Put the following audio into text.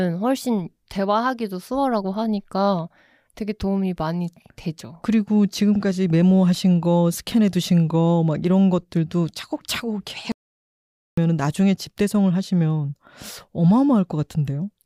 훨씬 대화하기도 수월하고 하니까 되게 도움이 많이 되죠. 그리고 지금까지 메모하신 거, 스캔해 두신 거, 막 이런 것들도 차곡차곡 계속 되면 나중에 집대성을 하시면 어마어마할 것 같은데요?